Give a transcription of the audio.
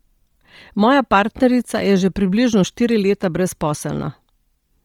Moja partnerica je že približno štiri leta brezposelna.